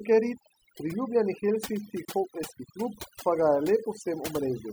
Jokerit, priljubljeni helsinški hokejski klub, pa ga je le povsem omrežil.